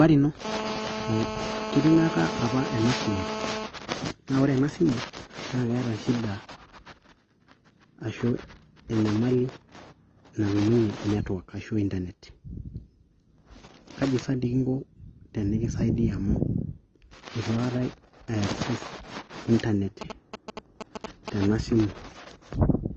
Habari ino ee kitimiraka apa ena simu naa ore ena simu naa keeta shida ashu enyamali e network ashuu internet kaji sa doi kinko tenekisaidia amu aitu aikata a access internet tena simu